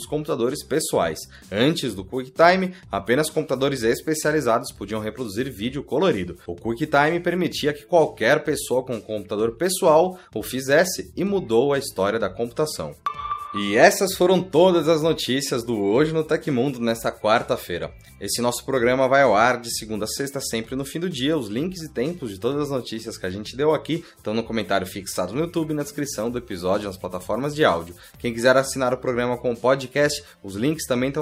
computadores pessoais. Antes do QuickTime, apenas computadores especializados podiam reproduzir vídeo colorido. O QuickTime permitia que qualquer pessoa com um computador pessoal o fizesse e mudou a história da computação. E essas foram todas as notícias do Hoje no Tecmundo nesta quarta-feira. Esse nosso programa vai ao ar de segunda a sexta, sempre no fim do dia. Os links e tempos de todas as notícias que a gente deu aqui estão no comentário fixado no YouTube e na descrição do episódio nas plataformas de áudio. Quem quiser assinar o programa com podcast, os links também estão